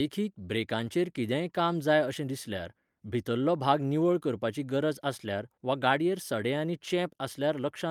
देखीक, ब्रेकांचेंर कितेंय काम जाय अशें दिसल्यार, भितरलो भाग निवळ करपाची गरज आसल्यार वा गाडयेर सडे आनी चेंप आसल्यार लक्षांत